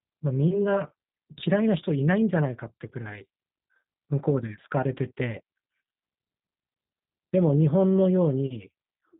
まあ、みんな嫌いな人いないんじゃないかってくらい、向こうで好かれてて、でも日本のように、